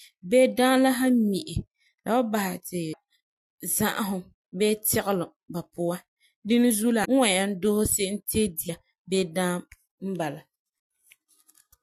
boi daam la san mi'e la wan basɛ ti za'ahum bii tɛgelum ba puan. Dina zuo la wan doose se'em tee dia bee daam n bala.